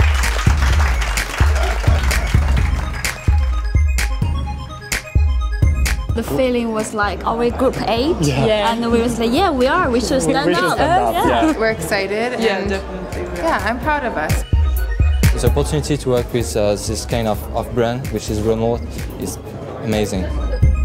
the feeling was like, are we group eight? Yeah. And we was like, yeah, we are. We should stand we, stand up. Yeah. We're excited. Yeah, definitely. Yeah, I'm proud of us. The opportunity to work with uh, this kind of, of brand, which is Renault, is amazing.